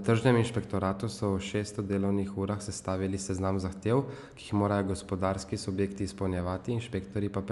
tržnem inšpektoratu so v šeststo delovnih urah sestavili seznam zahtev, ki jih morajo gospodarski subjekti izpolnjevati, inšpektorji pa